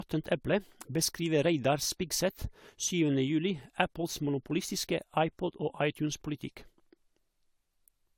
råttent eple» beskriver Reidar Spigseth 7. juli Apples monopolistiske iPod- og iTunes-politikk.